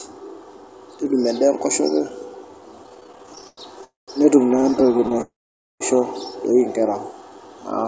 fees netumie endaa enkoshoke netum naa entoki naisho ee nkera naa.